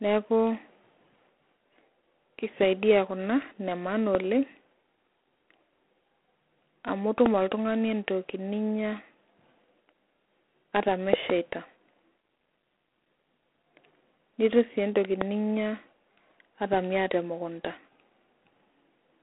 neeku neeku kisaidiya kuna amu itum oltung'ani entoki ninya ata mesheita nitum sii entoki niya ata miyata emukunda,